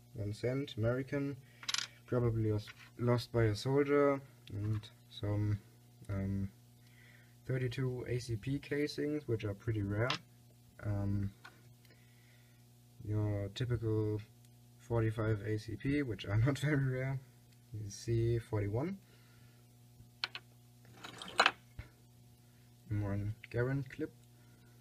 one cent, American, probably lost by a soldier, and some um, 32 ACP casings, which are pretty rare. Um, your typical 45 ACP, which are not very rare, you see 41. One Garand clip.